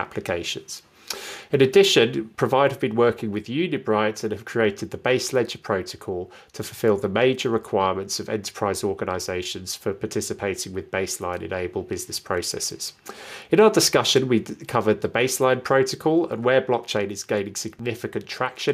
applications. In addition, Provide have been working with Unibright and have created the base ledger protocol to fulfill the major requirements of enterprise organizations for participating with baseline enabled business processes. In our discussion, we covered the baseline protocol and where blockchain is gaining significant traction